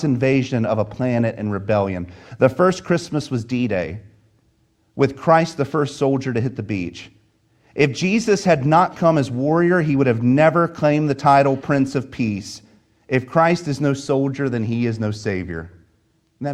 invasion of a planet and rebellion. The first Christmas was D Day, with Christ the first soldier to hit the beach. If Jesus had not come as warrior, he would have never claimed the title Prince of Peace. If Christ is no soldier, then he is no Savior. Isn't that